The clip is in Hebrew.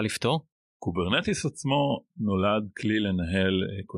לפתור? קוברנטיס עצמו נולד כלי לנהל אה,